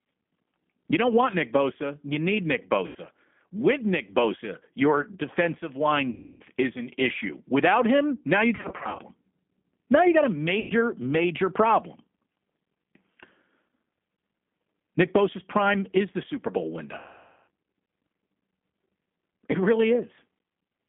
you don't want nick bosa you need nick bosa with nick bosa your defensive line is an issue without him now you got a problem now you got a major major problem Nick Bosa's prime is the Super Bowl window. It really is.